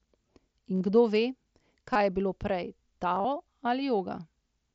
In kdo ve, kaj je bilo prej, tao ali joga.